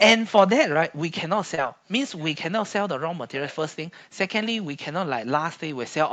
and for that right we cannot sell means we cannot sell the raw material first thing secondly we cannot like lastly sell